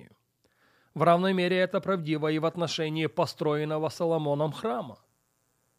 В равной мере это правдиво и в отношении построенного Соломоном храма.